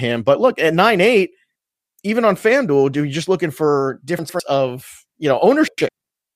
him. But look at nine eight, even on FanDuel, do you just looking for difference of you know ownership?